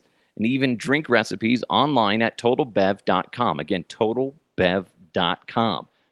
and even drink recipes online at totalbev.com. Again, totalbev.com.